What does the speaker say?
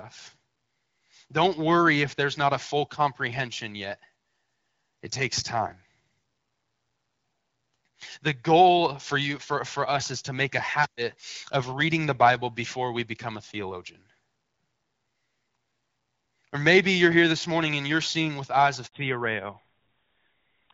stuff. Don't worry if there's not a full comprehension yet, it takes time. The goal for you for, for us is to make a habit of reading the Bible before we become a theologian. Or maybe you're here this morning and you're seeing with eyes of theoreo.